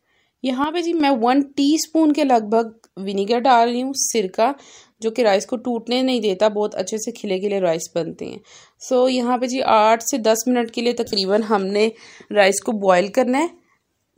यहाँ पे जी मैं वन टीस्पून के लगभग विनीगर डाल रही हूँ सिरका जो कि राइस को टूटने नहीं देता बहुत अच्छे से खिले खिले राइस बनते हैं सो so, यहाँ पे जी आठ से दस मिनट के लिए तकरीबन हमने राइस को बॉईल करना है